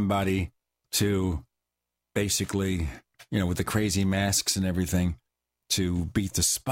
somebody to basically, you know, with the crazy masks and everything to beat the